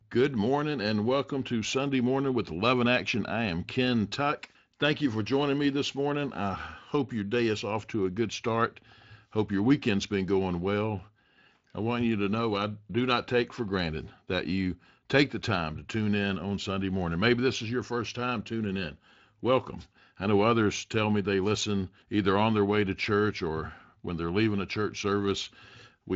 Good morning and welcome to Sunday Morning with Love and Action. I am Ken Tuck. Thank you for joining me this morning. I hope your day is off to a good start. Hope your weekend's been going well. I want you to know I do not take for granted that you take the time to tune in on Sunday morning. Maybe this is your first time tuning in. Welcome. I know others tell me they listen either on their way to church or when they're leaving a church service. We